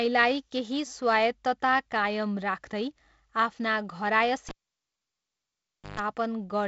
तपाईँलाई केही स्वायत्तता कायम राख्दै आफ्ना घरायसी व्यवस्थापन